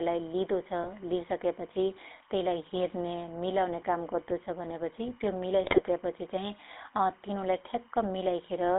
लिदो छ, लिसक्यापछि त्यइलाई हेर्न्या मिलाउन्या काम गद्दो छ भन्यापछि त्यो मिलाईसक्या पछी चाइ तिनुलाई ठ्क्क मिलाईखेर